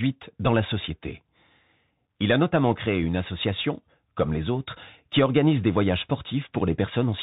réduite dans la société. Il a notamment créé une association, comme les autres, qui organise des voyages sportifs pour les personnes en